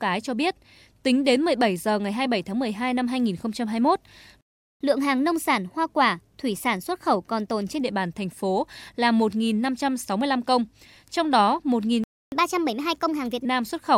Cái cho biết, tính đến 17 giờ ngày 27 tháng 12 năm 2021, lượng hàng nông sản, hoa quả, thủy sản xuất khẩu còn tồn trên địa bàn thành phố là 1.565 công, trong đó 1.372 công hàng Việt Nam xuất khẩu,